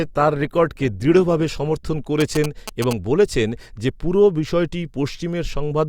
তার রেকর্ডকে দৃঢ়ভাবে সমর্থন করেছেন এবং বলেছেন যে পুরো বিষয়টি "পশ্চিমের